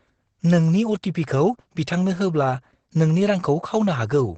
नोंनि अ.टि.पि.खौ बिथांनो होब्ला नोंनि रांखौ खावनो हागौ!